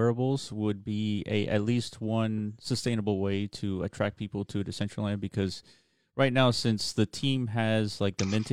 wearables would be a at least one sustainable way to attract people to Decentraland because right now, since the team has like the minting